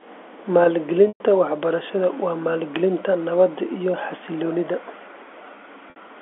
Maalgelinta waxbarashada waa maalgelinta nabadda iyo xasilloonida .